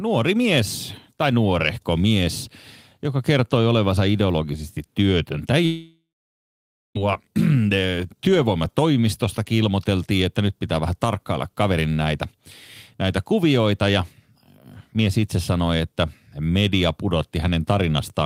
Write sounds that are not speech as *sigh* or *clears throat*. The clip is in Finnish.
nuori mies tai nuorehko mies, joka kertoi olevansa ideologisesti työtön. Tämän tapahtua. *clears throat* Työvoimatoimistosta ilmoiteltiin, että nyt pitää vähän tarkkailla kaverin näitä, näitä kuvioita ja äh, mies itse sanoi, että – media pudotti hänen tarinastaan